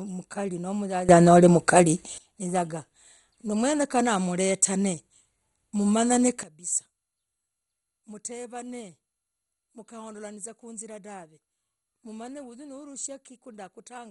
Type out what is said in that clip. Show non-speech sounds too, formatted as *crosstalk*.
mkarii noo moyai anyol *hesitation* mkarii hiyagaa yenyekenenah mletane mmanyane kabisa mtavan *hesitation* mkandoolizana kuizirah dahv *hesitation* mumany *hesitation* hyuu nirushiakii ndakutagah